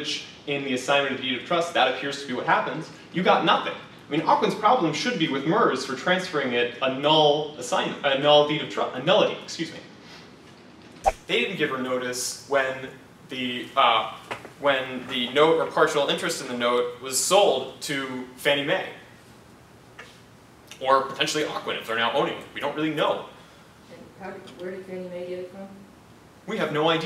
in the assignment of deed of trust, that appears to be what happens, you got nothing. I mean, Ocwen's problem should be with MERS for transferring it a null assignment, a null deed of trust, a nullity, excuse me. They didn't give her notice when the, uh, when the note or partial interest in the note was sold to Fannie Mae. Or potentially Ocwen if they're now owning it. We don't really know. How, where did Fannie Mae get it from? We have no idea.